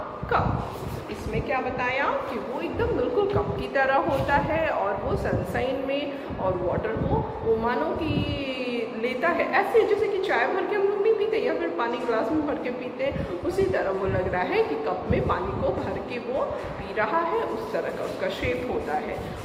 cup इसमें क्या बताया कि वो एकदम बिल्कुल कप की तरह होता है और वो सनसाइन में और वाटर को वो मानो कि लेता है ऐसे जैसे कि चाय भर के हम लोग नहीं पीते या फिर पानी ग्लास में भर के पीते उसी तरह वो लग रहा है कि कप में पानी को भर के वो पी रहा है उस तरह का उसका शेप होता है